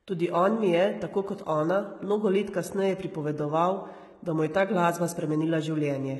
Tudi on mi je, tako kot ona, mnogo let kasneje pripovedoval, da mu je ta glasba spremenila življenje.